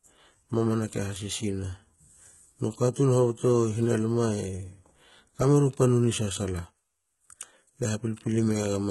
mamanake hasisina nu katun hobto i hana lme e kameru pannu ni sasala te ha pilpili megaga